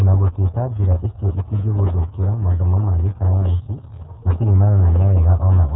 Ona gũtuĩka njĩra icio itingĩgũthũkĩra, mathomo ma gĩcayanci matirĩ maronania wega ona